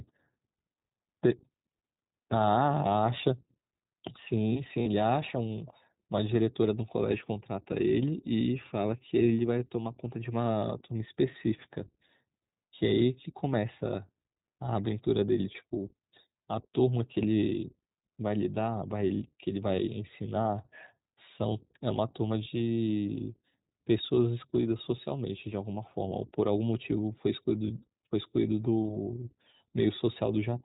Te- Ah, acha, sim, sim, ele acha um, uma diretora de um colégio contrata ele e fala que ele vai tomar conta de uma turma específica, que é aí que começa a aventura dele, tipo A turma que ele vai lidar, vai, que ele vai ensinar, são, é uma turma de pessoas excluídas socialmente, de alguma forma, ou por algum motivo foi excluído, foi excluído do meio social do Japão,